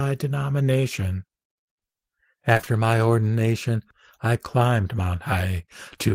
denomination. After my ordination, I climbed Mount Hiei to